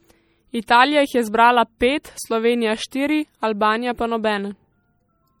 Italija jih je zbrala pet, Slovenija štiri, Albanija pa nobene.